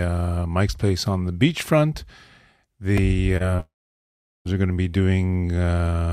uh, Mike's Place on the beachfront, the uh, are going to be doing uh,